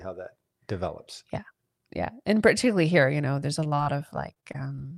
how that develops yeah yeah and particularly here you know there's a lot of like um